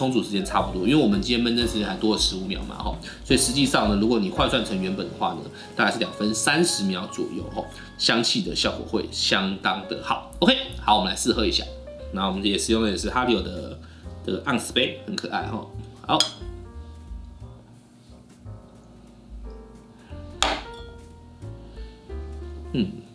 冲煮时间差不多，因为我们今天闷蒸时间还多了十五秒嘛哈，所以实际上呢，如果你换算成原本的话呢，大概是两分三十秒左右哦，香气的效果会相当的好。OK，好，我们来试喝一下。那我们也使用的也是哈利欧的的盎司杯，很可爱哈。好，嗯，